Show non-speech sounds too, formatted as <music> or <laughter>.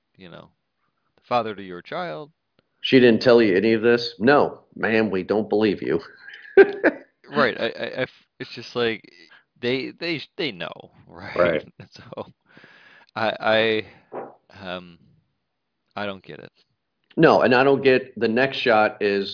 you know, the father to your child. She didn't tell you any of this? No, ma'am, we don't believe you. <laughs> right. I, I, I, it's just like they, they, they know, <laughs> right? Right. <laughs> So I, I, um, I don't get it. No, and I don't get the next shot is